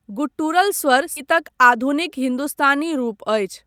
Guttural स्वर सङ्गीतक आधुनिक हिन्दुस्तानी रूप अछि।